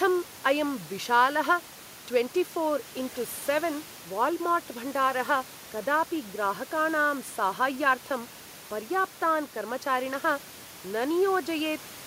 अयं विशालः twenty four into seven वाल्मार्ट्भण्डारः कदापि ग्राहकाणां साहाय्यार्थं पर्याप्तान् कर्मचारिणः न नियोजयेत्